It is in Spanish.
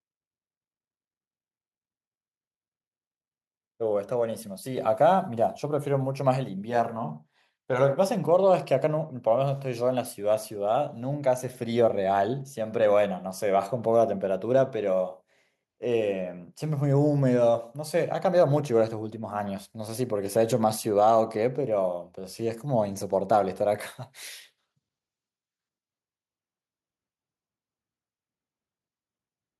Oh, está buenísimo. Sí, acá, mira, yo prefiero mucho más el invierno, pero lo que pasa en Córdoba es que acá, no, por lo menos donde estoy yo en la ciudad, ciudad, nunca hace frío real, siempre, bueno, no sé, baja un poco la temperatura, pero eh, siempre es muy húmedo, no sé, ha cambiado mucho igual estos últimos años, no sé si porque se ha hecho más ciudad o qué, pero, pero sí, es como insoportable estar acá.